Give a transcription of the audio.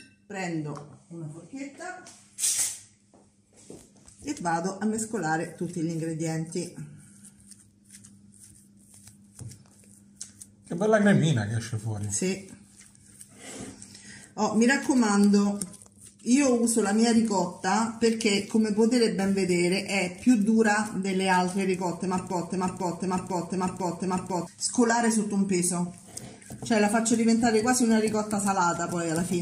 prendo una forchetta e vado a mescolare tutti gli ingredienti che bella cremina che esce fuori sì Oh, mi raccomando, io uso la mia ricotta perché come potete ben vedere è più dura delle altre ricotte, ma scolare sotto un peso. Cioè la faccio diventare quasi una ricotta salata poi alla fine